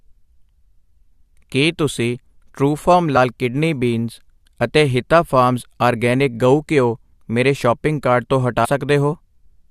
ਕਿ ਤੁਸੀਂ ਟਰੂਫਾਰਮ ਲਾਲ ਕਿਡਨੀ ਬੀਨਜ਼ ਅਤੇ ਹਿਤਾ ਫਾਰਮਜ਼ ਆਰਗੈਨਿਕ ਗਊ ਘਿਓ ਮੇਰੇ ਸ਼ੌਪਿੰਗ ਕਾਰਟ ਤੋਂ ਹਟਾ ਸੱਕਦੇ ਹੋ ?